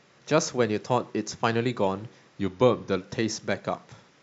just when you thought it's finally gone you burp the taste back up